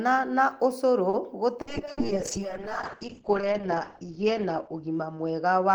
na ũcũrũ gũteithagia ciana ikũre na igĩe na ũgima mwega wa